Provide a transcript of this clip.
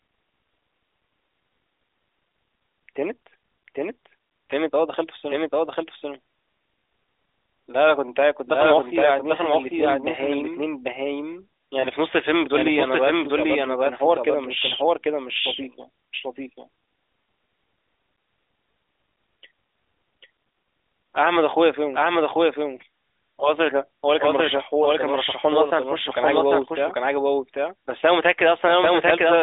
تنت تنت اه دخلته في السينما لا انا كنت كنت داخل مع اختي قاعدين احنا الاتنين بهايم يعني في نص الفيلم بتقول لي انا ضيعت فلوسي على الارض وكان حوار كده مش مش لطيف يعني احمد اخويا فيلم هو اصلا كان هو اللي كان مرشحه كان مرشحه لنا اصلا هنخش وكان عاجبه قوي وبتاع بس انا متاكد اصلا انا لو مثلا سالته ثلاث